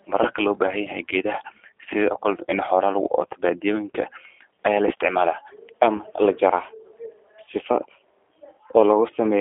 mararka loo baahanyahay geedaha si kalada, in xawra lagu oogta, badiaawinka ayaa la isticmaalaa ama la jaraa. Sifa oo laga sameeya